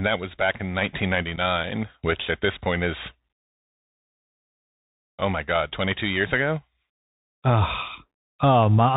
that was back in 1999, which at this point is, oh my God, 22 years ago? Uh, oh, my,